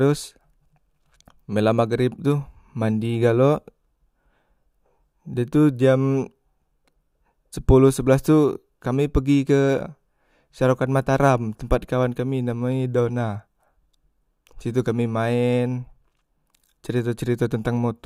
teros men la magreb tu mandi galo, da tu jam sepoloh sebelas tu kami pegi ke selokan mataram tempat kawan kami namonyo dona disano kami maen, cerito- cerito tentang